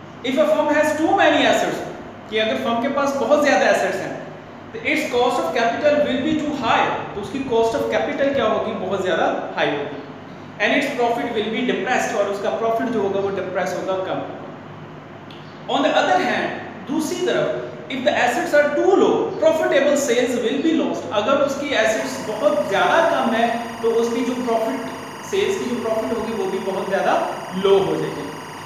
if a firm has too many assets कि अगर firm के पास बहुत ज़्यादा एसेट्स हैं तो its cost of capital will be too high तो उसकी कॉस्ट ऑफ कैपिटल क्या होगी बहुत ज़्यादा हाई होगी and its profit will be depressed और उसका प्रॉफिट जो होगा वो डिप्रेस होगा कम ऑन द अदर हैंड दूसरी तरफ if the assets are too low profitable sales will be lost अगर उसकी एसेट्स बहुत ज़्यादा कम है तो उसकी जो प्रॉफिट सेल्स की जो प्रॉफिट होगी वो भी बहुत ज़्यादा लो हो जाएगी